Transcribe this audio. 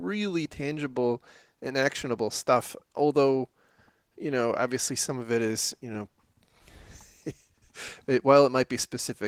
really tangible and actionable stuff. Although, you know, obviously some of it is you know, it, while it might be specific,